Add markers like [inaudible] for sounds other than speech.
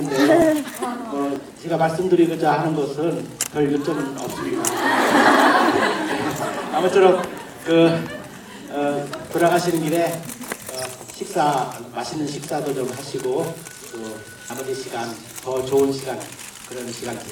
했는데 뭐 제가 말씀드리고자 하는 것은 별 요점은 없습니다. [laughs] 아무쪼록 그 어, 돌아가시는 길에 어, 식사 맛있는 식사도 좀 하시고 또 나머지 시간 더 좋은 시간 그런 시간